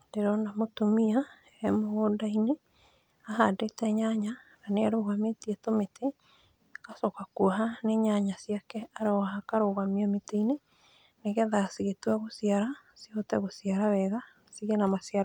Ndĩrona mũtumia emũgũnda-inĩ ahandĩte nyanya, na nĩ arũgamĩtie tũmĩtĩ, agacoka kwoha. Nĩ nyanya ciake aroha akarugamia mĩtĩ-inĩ nĩgetha cigĩtua gũciara cihote gũciara wega, cigĩe na maciaro